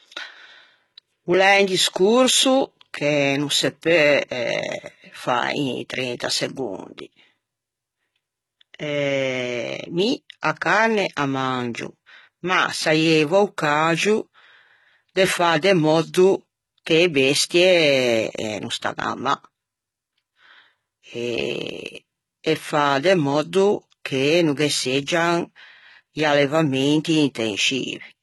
o l'é un discorso ch'o no se peu fâ in trenta segondi. Mi a carne a mangio ma saieiva o caxo de fâ de mòddo che e bestie no staggan mâ e e fâ de mòddo che no ghe seggian i allevamenti intenscivi